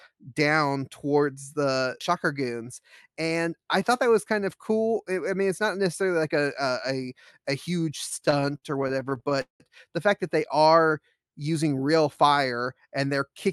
down towards the shocker goons. And I thought that was kind of cool. It, I mean, it's not necessarily like a, a, a huge stunt or whatever, but the fact that they are using real fire and they're